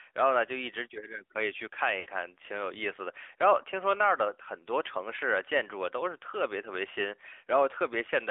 然后呢就一直觉着可以去看看，挺有意思的。然后听说那儿的很多城市啊、建筑啊都是特别特别新，然后特别现